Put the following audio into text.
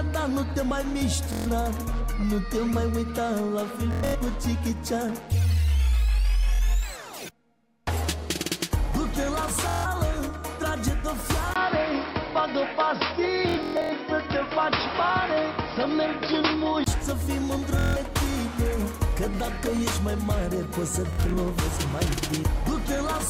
ta nu te mai miști una Nu te mai uita la filme cu Chiki Chan Du-te la sală, trage-te o fiare Bagă pastile să te faci mare Să mergi în mușchi, să fii mândru de tine Că dacă ești mai mare poți să te lovesc mai bine Du-te la